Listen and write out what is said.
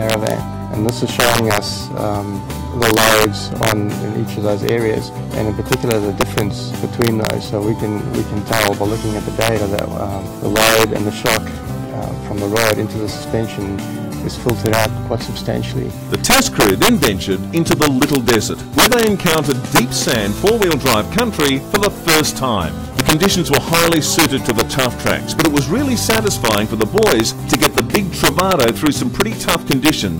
caravan and this is showing us um, the loads on in each of those areas and in particular the difference between those so we can we can tell by looking at the data that um, the load and the shock uh, from the road into the suspension was filtered out quite substantially. The test crew then ventured into the Little Desert, where they encountered deep sand four-wheel drive country for the first time. The conditions were highly suited to the TuffTRAX, but it was really satisfying for the boys to get the big Travado through some pretty tough conditions